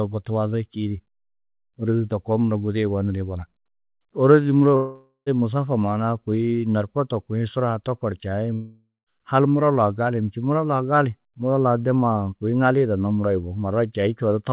mbo tubazi čîidi ôrozi to koo muro gudi yugó niri balak. Ôrozi muro musafa maana-ã kôi norko to kuĩ, suraa tokor čaĩ hal muro lau galin či? Muro lau gali, muro lau de maa kôi ŋali yidannó yugó, marat čaî čî čûwo odu